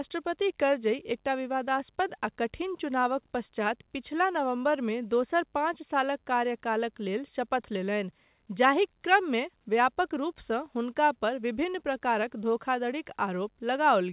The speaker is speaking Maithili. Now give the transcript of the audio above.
राष्ट्रपति करजई एकटा विवादास्पद आ कठिन चुनावक पश्चात पछिला नवम्बरमे दोसर पाँच सालक कार्यकालक लेल शपथ लेलनि जाहिक क्रममे व्यापक रूपसँ हुनका पर विभिन्न प्रकारक धोखाधड़ीक आरोप लगाओल